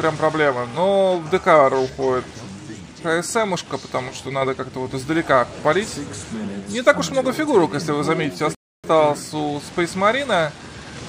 прям проблема. Но в ДК уходит. ХСМушка, потому что надо как-то вот издалека парить. Не так уж много фигурок, если вы заметите, осталось у Space Marine